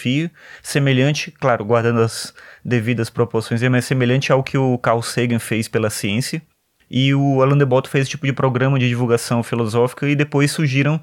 semelhante, claro, guardando as devidas proporções, mas semelhante ao que o Carl Sagan fez pela ciência. E o Alan de Botto fez esse tipo de programa de divulgação filosófica e depois surgiram